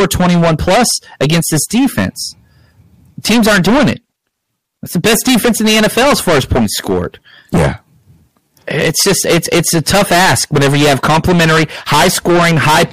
21 plus against this defense? Teams aren't doing it. It's the best defense in the NFL as far as points scored. Yeah it's just it's it's a tough ask whenever you have complimentary high scoring, high